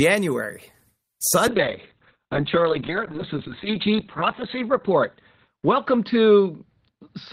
January, Sunday. I'm Charlie Garrett, and this is the CG Prophecy Report. Welcome to